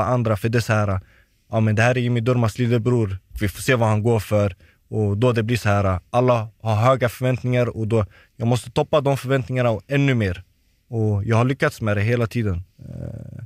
andra. För det är så här, ja men det här är Jimmy Durmas lillebror, vi får se vad han går för. Och då det blir så här, alla har höga förväntningar och då jag måste toppa de förväntningarna och ännu mer. Och jag har lyckats med det hela tiden. Eh,